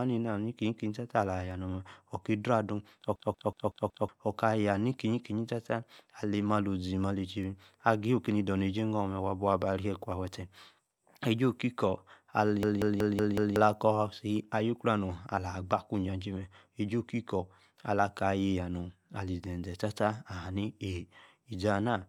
awaa-nenaa nikiyinkin taata. alaah. ayaa nor mee. orr ki draa adoo. okaa kaa-lor-okaa ayaa ni-kiyin-tataah ali-maluzi. malechebi agiye-oki ni doon-eji nor mee. waa buo-ba ree. ekuwaa. awetee. eji-okikor ala-isi alokor-si-ayorkro-nor ala-gbaa akwaa ijajay mee. eji-okikor. alakaa-ayaah-yaa nor. ali-zeze-tataah. ahaa-ni aa. izi-naa.